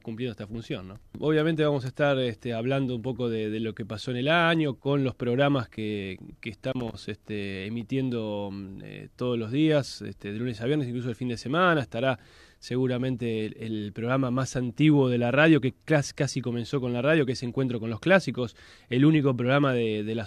cumpliendo esta función. Obviamente vamos a estar este, hablando un poco de, lo que pasó en el año, con los programas que, estamos este, emitiendo mm, eh, todos los días, de lunes a viernes, incluso el fin de semana, estará seguramente el, programa más antiguo de la radio, que casi comenzó con la radio, que es Encuentro con los Clásicos, el único programa de la